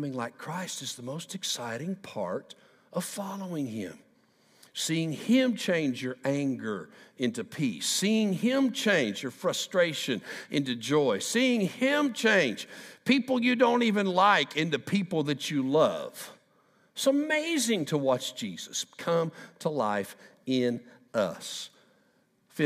like Christ is the most exciting part of following Him. Seeing Him change your anger into peace, seeing Him change your frustration into joy, seeing Him change people you don't even like into people that you love. It's amazing to watch Jesus come to life in us. Fifth